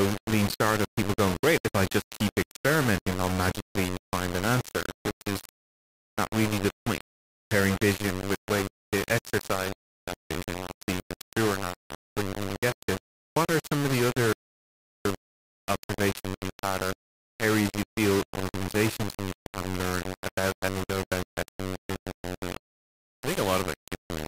so, lean startup people going, great, if I just keep experimenting, I'll magically find an answer, which is not really the point. Pairing vision with ways to exercise that vision and see if it's true or not is where you want to get to. What are some of the other observations you've had or areas you feel organizations need to unlearn about how they go about testing business ideas? I think a lot of it keeps coming